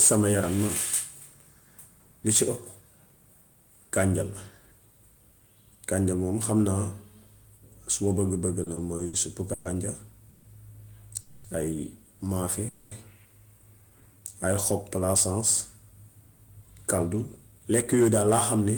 sama yaram man yu si ëpp kànja la. Kànja moom xam naa suma bëgg-bëgg la mooy supp kànja, ay maafe, ay xob calasence, kaldu. Lekk yooyu daal laa xam ni